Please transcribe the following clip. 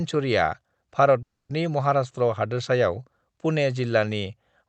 सैंक्चूएरीया भारतनि महाराष्ट्र हादोरसायाव पुने जिल्लानि